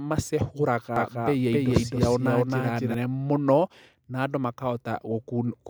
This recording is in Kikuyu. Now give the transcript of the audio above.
macehũraga mbei ya indo ciao na njĩra nene mũno, na andũ makahota